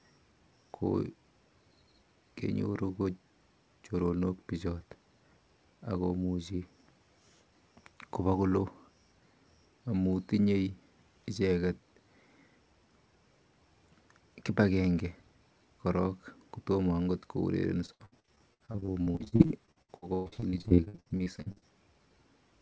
kokenyoru ko choronok bichot akomuchi kopa kolo amu tinye icheket kipakenge korok kotomo ankot kuurerenso akomuchi kokoshin icheket mising.